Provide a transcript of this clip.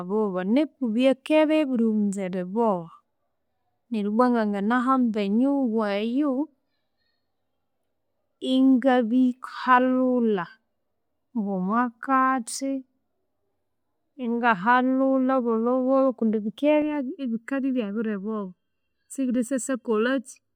nuku bikibya byabiriboba neryu ibwa ngangana hamba enyungu eyu ingabihalula ngomwakathi ingahalhulha bolhobolho. Bikibya byabi bikabya byabiboba sibirithasyakolekyi